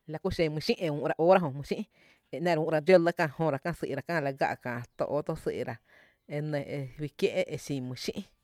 La kú xeen mý xï’ e úú’ra óóra jö mý xÿ’ e nⱥ’ re úú’ra dxó lɇ kä jöra kä sý’ra kä la gá’ kä tó óoó tó sý’ra, e nɇ fí kié’ e xin mý sï’.